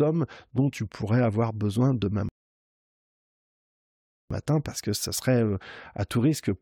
sommes dont tu pourrais avoir besoin demain matin parce que ça serait euh, à tout risque